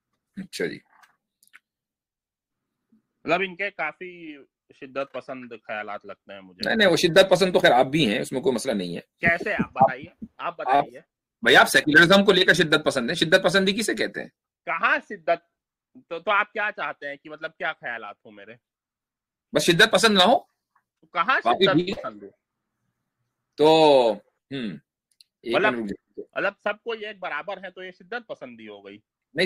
अच्छा जी मतलब इनके काफी शिद्दत पसंद ख्याल लगते हैं मुझे नहीं नहीं वो शिद्दत पसंद तो खैर आप भी हैं उसमें कोई मसला नहीं है कैसे आप बताइए आप बताइए भाई आप सेक्युलरिज्म को लेकर शिद्दत पसंद है शिद्दत पसंदी किसे कहते हैं कहा शिद्दत तो तो आप क्या चाहते हैं कि मतलब क्या ख्याल हो मेरे बस शिद्दत पसंद ना हो तो कहा शिद्दत पसंद हो तो हम्म, मतलब, मतलब सबको ये बराबर है तो ये शिद्दत पसंदी हो गई नहीं